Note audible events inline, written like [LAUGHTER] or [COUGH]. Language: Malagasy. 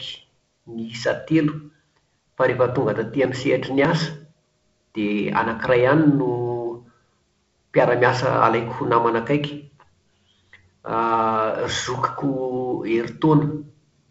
akaiky niisa telo. Fa rehefa tonga taty amin'ny sehatry ny asa dia [HESITATION] anankiray ihany no [HESITATION] mpiaramiasa alaiko ho namana akaiky. Aa [HESITATION] zokiko herintaona,